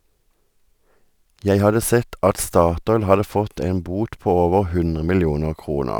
Jeg hadde sett at Statoil hadde fått en bot på over 100 millioner kroner.